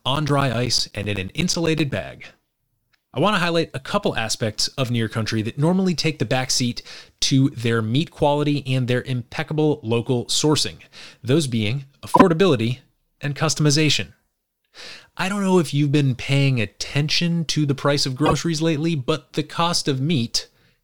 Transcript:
on dry ice and in an insulated bag. I want to highlight a couple aspects of Near Country that normally take the backseat to their meat quality and their impeccable local sourcing, those being affordability and customization. I don't know if you've been paying attention to the price of groceries lately, but the cost of meat,